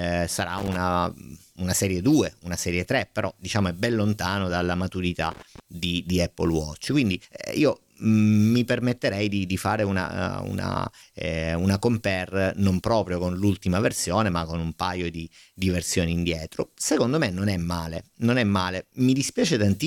eh, sarà una, una, serie 2, una serie 3, però diciamo è ben lontano dalla maturità di, di Apple Watch. Quindi eh, io mi permetterei di, di fare una, una, eh, una, compare non proprio con l'ultima versione, ma con un paio di, di, versioni indietro. Secondo me non è male, non è male. Mi dispiace